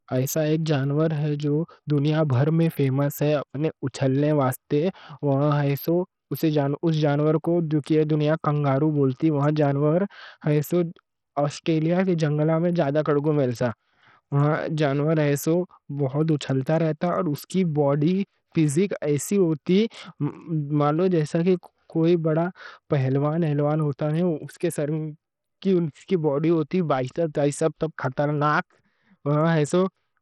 ایسوں ایک جانور ہے جو دنیا بھر میں اپنے اچھلنے واسطے فیمس ہے۔ دنیا اس جانور کو کنگارو بولتی۔ یہ جانور آسٹریلیا کے جنگلاں میں زیادہ ملتا۔ یہ جانور بہت اچھلتا رہتا، اور اس کی باڈی، فزیک ایسی ہوتی مانو جیسا کہ کوئی بڑا پہلوان ہوتا۔ ایسوں خطرناک